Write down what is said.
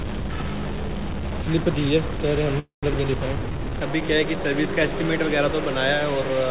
slip दी है कह रहे हैं अंदर जाके दिखाओ अभी क्या है कि सर्विस का एस्टिमेट वगैरह तो बनाया है और